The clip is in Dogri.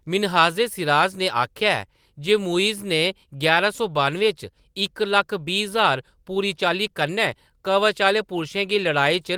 मिन्हाज-ए-सिराज ने आखेआ जे मुइज़ ने यारां सौ बानुएं च इक लक्ख बीह् ज्हार पूरी चाल्ली कन्नै कवच आह्‌‌‌ले पुरशें गी लड़ाई च